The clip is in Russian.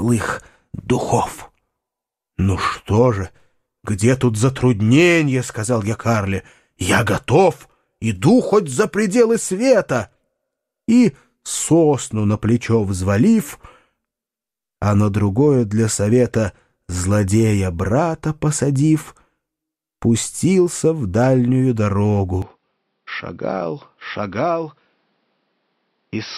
злых духов. Ну что же, где тут затруднение, сказал я Карле, я готов. — Иду хоть за пределы света!» И, сосну на плечо взвалив, а на другое для совета злодея брата посадив, пустился в дальнюю дорогу. Шагал, шагал, и,